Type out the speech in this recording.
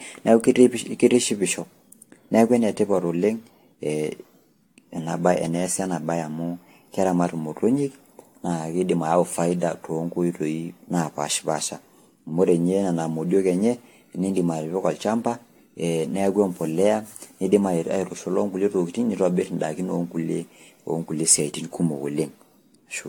neaku keitishipisho. Neaku enetipat oleng' ee ena baye, eneasi enabaye amuu keramat imotonyi naakeidim aau  faida tonkoitoi napashpaasha. Amu ore ninye nena modiok enye nindim atipika olchamba [ee] neaku empolea neidim aitushula onkulie tokitin neitobirr indakin oonkulie siatin kumok, oleng' ashe.